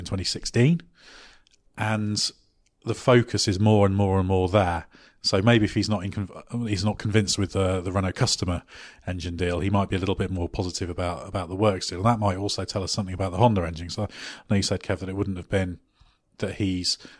in 2016. And the focus is more and more and more there. So maybe if he's not in, he's not convinced with the, the Renault customer engine deal, he might be a little bit more positive about about the works deal, and that might also tell us something about the Honda engine. So I know you said Kev that it wouldn't have been that he's